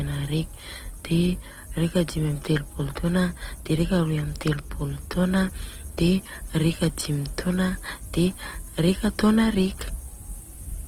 reka de reka amin'ny telopolo taona reka de reka roy amin'ny telopolo taona an de reka dimy taona an de reka taona reka.